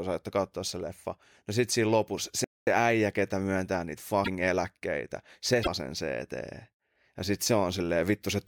jos että katsoa se leffa. No sit siinä lopussa se äijä, ketä myöntää niitä fucking eläkkeitä, se sen CT. Ja sitten se on silleen, vittu se